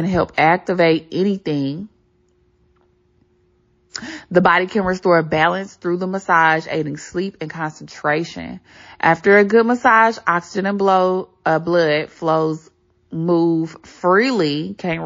help activate anything the body can restore balance through the massage, aiding sleep and concentration. After a good massage, oxygen and blow, uh, blood flows move freely. Can't